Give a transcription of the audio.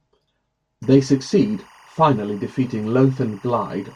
They succeed, finally defeating Loath and Glyde